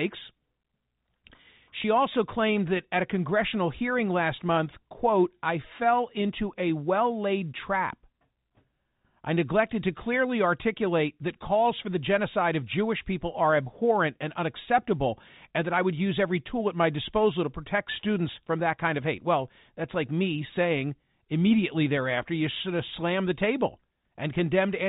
she also claimed that at a congressional hearing last month, quote, I fell into a well laid trap. I neglected to clearly articulate that calls for the genocide of Jewish people are abhorrent and unacceptable, and that I would use every tool at my disposal to protect students from that kind of hate. Well, that's like me saying immediately thereafter, you should have slammed the table and condemned anti